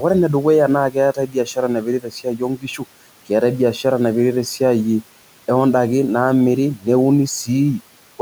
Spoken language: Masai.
ore enedukuya nakeata biashara naipirta esiai onkishu, ketai biashara naipirta esia oondakin namiri neuni sii,